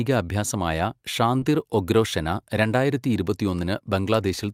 അഭ്യാസമായ ഷാന്തിർ ഒഗ്രൊഷെന രണ്ടായിരത്തി ഇരുപത്തൊന്നിന് ബംഗ്ലാദേശിൽ